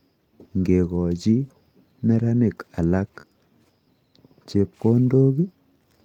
ngekochi netanik alak chepkondok